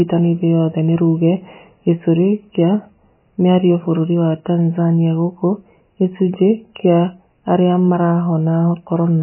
ũrigitani thĩ yothe nĩrũnge gĩcũrĩ kĩa mĩario bũrũri wa Tanzania gũkũ gĩcunjĩ kĩa arĩa marahona korona